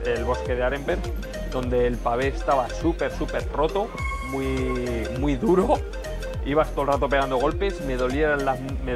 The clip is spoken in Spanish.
el bosque de Arenberg, donde el pavé estaba súper, súper roto, muy, muy duro. Ibas todo el rato pegando golpes, me dolieron, las, me